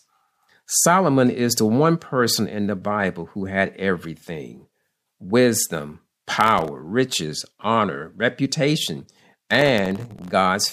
Solomon is the one person in the Bible who had everything wisdom, power, riches, honor, reputation, and God's